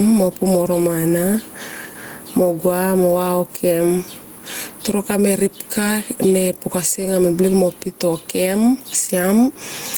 mo puro mana mo gua mo va okem toro anga pukasi mo pi to kem siam.